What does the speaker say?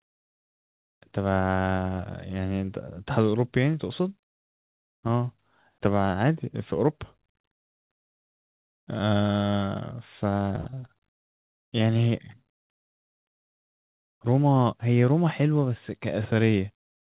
تبع يعني انت- اتحاد اوروبي يعني تقصد اه تبع عادي في اوروبا آه ف يعني هي- روما هي روما حلوة بس كأثرية